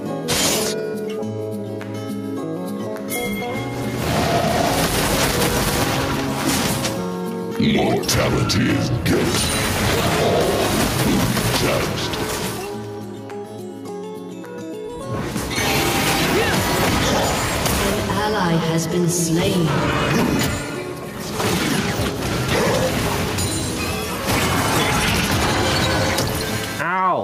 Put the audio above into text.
Mortality is guilt. All will be judged. Ow!